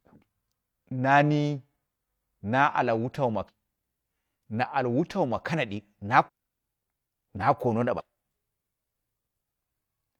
nani na ala wutau ma na al wutan ma kanadi na na kono na